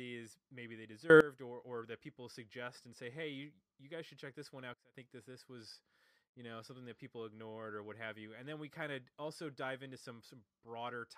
is maybe they deserved, or or that people suggest and say, hey, you you guys should check this one out because I think that this was you know something that people ignored or what have you and then we kind of also dive into some some broader